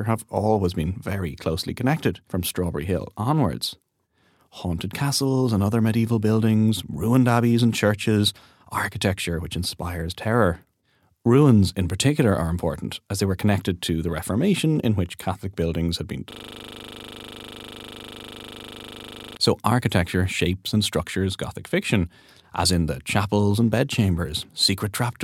have always been very closely connected from Strawberry Hill onwards. Haunted castles and other medieval buildings, ruined abbeys and churches, architecture which inspires terror. Ruins in particular are important, as they were connected to the Reformation, in which Catholic buildings had been So, architecture shapes and structures Gothic fiction, as in the chapels and bedchambers, secret trapdoors,